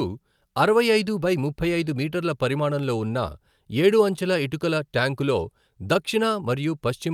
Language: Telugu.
అరవై ఐదు బై ముప్పై ఐదు మీటర్ల పరిమాణంలో ఉన్న ఏడు అంచెల ఇటుకల ట్యాంకులో దక్షిణ మరియు పశ్చిమ